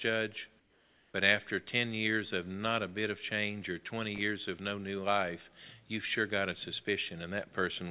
judge, but after 10 years of not a bit of change or 20 years of no new life, you've sure got a suspicion, and that person